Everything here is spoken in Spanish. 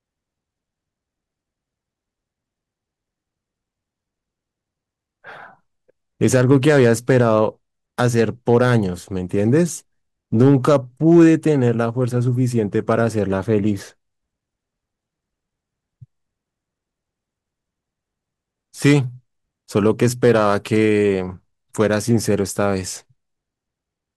Es algo que había esperado hacer por años, ¿me entiendes? Nunca pude tener la fuerza suficiente para hacerla feliz. Sí, solo que esperaba que fuera sincero esta vez.